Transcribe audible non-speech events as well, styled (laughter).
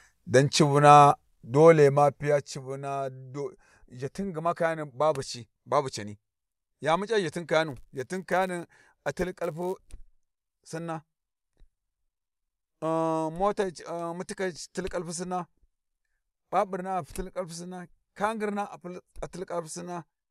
don civina dole ma piya civina zhatin kayani "babu ci" babu cani, ya muc'a zhatin kaya nu zhatin kayani a til kalpu sinna, (hesitation) motai muci tikai ci til kalpu sinna, baburna a til kalpu sinna, kagirna a till kalpu sinna,